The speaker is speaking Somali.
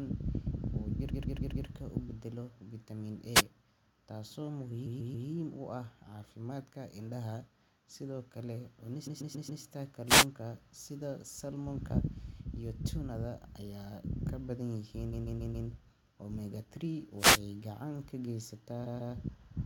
oo jirka u beddelo Vitamin A, taasoo muhiim u ah caafimaadka indhaha. Sidoo kale, cunista kalluunka sida salmon-ka iyo tuna-da oo ay ku badan yihiin Omega-3 waxay gacan ka geysataa